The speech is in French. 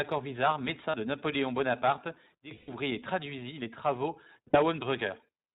Corvisart, médecin de Napoléon Bonaparte, découvrit et traduisit les travaux d’Auenbrugger.